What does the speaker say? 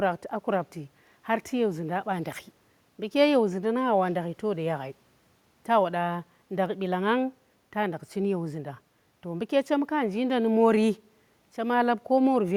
kwarakti, o kwarakti khar tu ye wuzinda banda khi mbu ke ye wuzinda wa ndahi to ola ye ghai Ha wade ndakh bilangang ta ndoch Cher ye wuzindang to mbuke Chemke nji ndanu moori Cheme lap ko mor